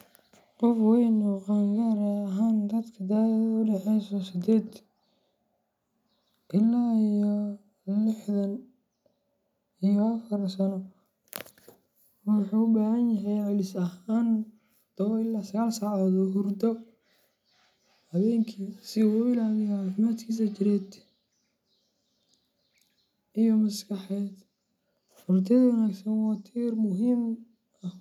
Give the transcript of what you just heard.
Qof weyn oo qaangaar ah gaar ahaan dadka da’doodu u dhaxayso sided iuo toban ilaa lixdan iyo afar sano wuxuu u baahan yahay celcelis ahaan todoba ila sagal saacadood oo hurdada habeenkii ah si uu u ilaaliyo caafimaadkiisa jireed iyo maskaxeed. Hurdada wanaagsan waa tiir muhiim ah